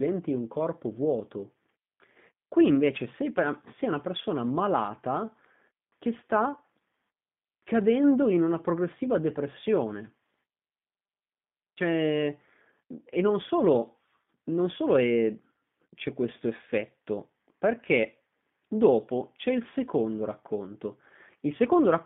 diventi un corpo vuoto. Qui invece sei, per, sei una persona malata che sta cadendo in una progressiva depressione. Cioè, e non solo, non solo è, c'è questo effetto, perché dopo c'è il secondo racconto. Il secondo